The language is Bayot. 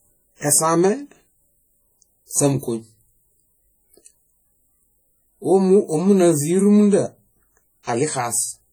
esame, sámukol. Ómu ómunazii rúmunda, aɭixaas.